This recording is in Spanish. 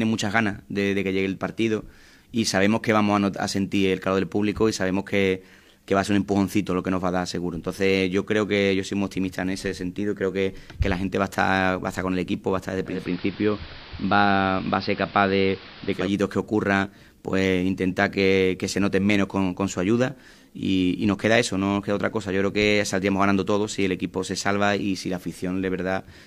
tienen muchas ganas de, que llegue el partido y sabemos que vamos a, a sentir el calor del público y sabemos que que va a ser un empujoncito lo que nos va a dar seguro. Entonces yo creo que yo soy muy optimista en ese sentido, creo que, la gente va a, estar, va a estar con el equipo, va a estar desde el principio, va, a ser capaz de, de, que los fallitos que ocurran, pues intentar que, se noten menos con, con su ayuda. Y, nos queda eso, no nos queda otra cosa. Yo creo que saldríamos ganando todos si el equipo se salva y si la afición de verdad